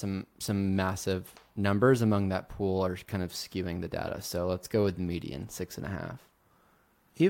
some some massive numbers among that pool are kind of skewing the data. So let's go with the median six and a half. Even